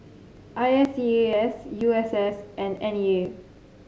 I S E A S U S S and N E A